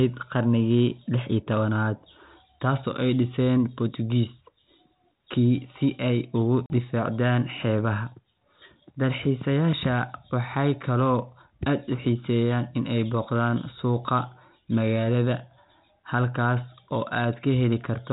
qarnigi lix iyo tawanaad tas oo ee disen Portugalish si ee ogu difacdan xebaha, dalxisayasha waxee kalo aad u xiseyan in ee boqdan suqa magalaada halkas oo aad ka heli karto